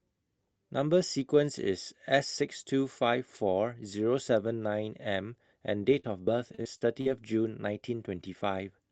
Number sequence IS S six two five four Zero seven nine M and Date of birth IS thirtieth June nineteen twenty five